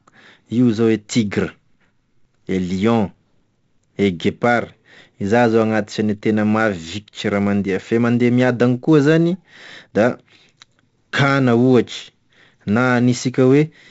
io zao e Tigra, e Lion, e guepard, iza zao agnatisany mavikitry raha mandeha, fa e mandeha miadagny koa zany da kana ohatry na anisika hoe